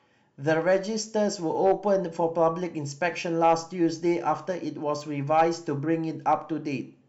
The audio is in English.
the registers were opened for public inspection last Tuesday after it was revised to bring it up to date